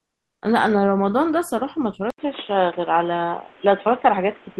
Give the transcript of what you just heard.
لا انا رمضان ده صراحه ما اتفرجتش غير على لا اتفرجت على حاجات كتير